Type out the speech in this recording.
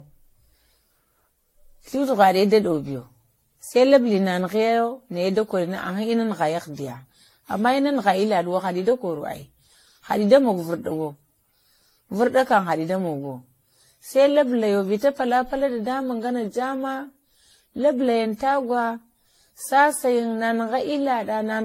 fluwi fughada da ɗobiyo sai labuliyo naŋughiya əe əna ŋuhagən əh diya əmma inna ŋgha glaɗuwo ha ilida koruwo əe haɗə da mogo vanɗawo, varɗakam ha əe da mogo, sai laɓuləyo vita pala-pala dada maŋm yammə, labalayin tagwə sasayən naəjughayən